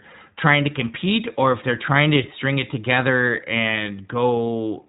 trying to compete or if they're trying to string it together and go